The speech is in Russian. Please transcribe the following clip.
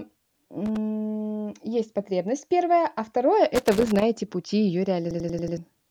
есть потребность первая, а второе – это вы знаете пути ее реализации.